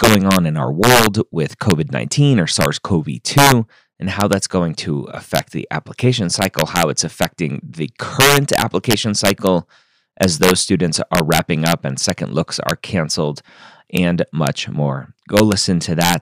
going on in our world with COVID 19 or SARS CoV 2 and how that's going to affect the application cycle, how it's affecting the current application cycle as those students are wrapping up and second looks are canceled, and much more. Go listen to that,